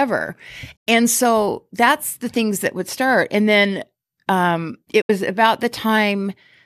and so that's the things that would start, and then um, it was about the time